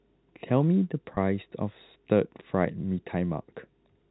tell me the price of Stir Fried Mee Tai Mak